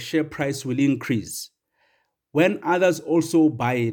share price will increase. When others also buy it